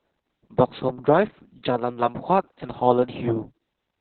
Bloxhome Drive Jalan Lam Huat and Holland Hill